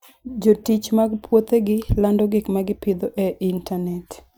Jotich mag puothegi lando gik ma gipidho e intanet.